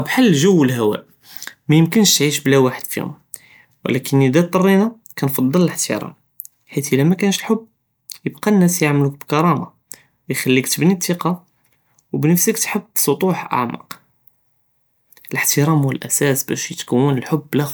כחאל אלג'ו ו אלהוואא, מאימכנש תעיש בלא ואחד פיהם, ולקין אם אצטארינה קנפדל אלאהתרם, חית אלא מאקאנש אלחובב, ייבקה אלנאס יעמלוך ב כראמה, יחליק תבני אסתיקה, ו בנפסכ תחוט סטוח אעמק, אלאהתרם הוא אלאסאס באש יתקון אלחובב בלא